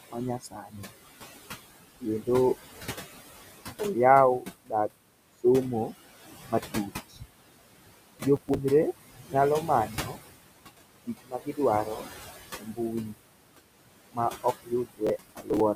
manyasani. Kendo oyawo dag somo matut. Jopuonjre nyalo manyo gik magidwaro e mbui, ma ok yudre alwora,